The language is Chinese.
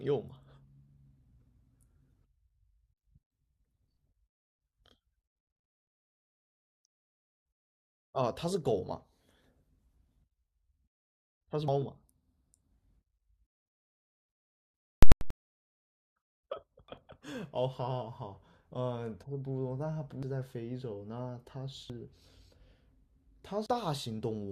友吗？啊，它是狗吗？它是吗？哦，好好好，嗯，它是哺乳动物，但它不是在非洲。那它是它是大型动物